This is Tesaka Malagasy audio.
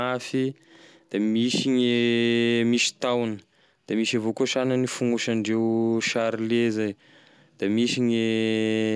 mafy, da misy gne misy tahony da misy avao gne sagnany fonosandreo sharle zay, da misy gne